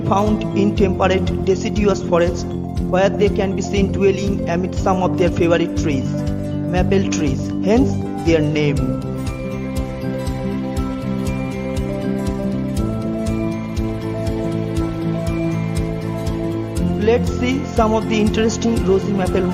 be found in temperate deciduous forest where they can be seen dwelling amid some of their favorite trees, maple trees, hence their name. let's see some of the interesting rosy Maple